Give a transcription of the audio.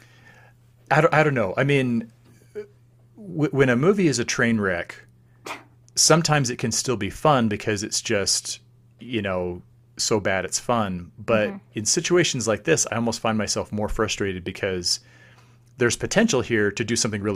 I don't, I don't know. I mean, w- when a movie is a train wreck, sometimes it can still be fun because it's just, you know, so bad it's fun. But mm-hmm. in situations like this, I almost find myself more frustrated because – there's potential here to do something really